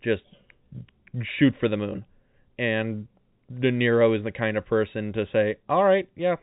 Just shoot for the moon. And De Niro is the kind of person to say, all right, yeah,